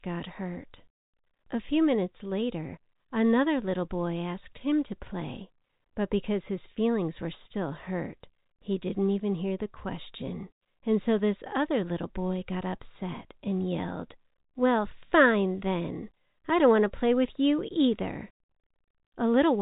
got hurt. A few minutes later, another little boy asked him to play, but because his feelings were still hurt, he didn't even hear the question. And so this other little boy got upset and yelled, Well, fine then. I don't want to play with you either. A little